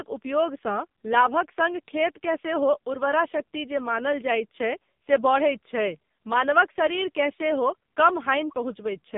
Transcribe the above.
उपयोगसँ लाभक सङ्ग खेतकेँ सेहो उर्वरा शक्ति जे मानल जाइत छै से बढैत छै मानवक शरीरकेँ सेहो कम हानि पहुँचबैत छै।